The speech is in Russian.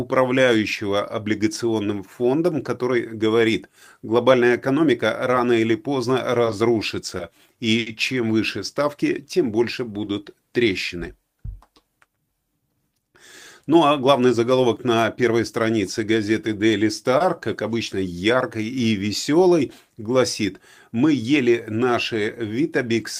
управляющего облигационным фондом, который говорит, глобальная экономика экономика рано или поздно разрушится, и чем выше ставки, тем больше будут трещины. Ну а главный заголовок на первой странице газеты Daily Star, как обычно яркой и веселой, гласит «Мы ели наши витабиксы